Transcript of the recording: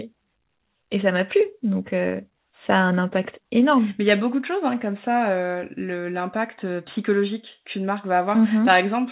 et ça m'a plu. Donc, ça a un impact énorme. Mais il y a beaucoup de choses hein, comme ça, l'impact psychologique qu'une marque va avoir. Mmh Par exemple,